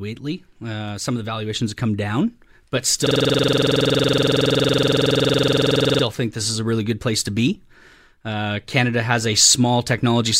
lately. Uh, some of the valuations have come down, but still think this is a really good place to be. Uh, Canada has a small technology